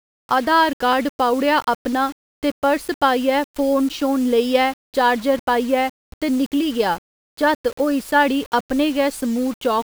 आधार card पाउड़ेआ अपना ते पर्स पाइयै फोन शोन लेइयै चार्जर पाइयै ते निकली गेआ झत्त होई साढ़ी अपने गै समूर चौक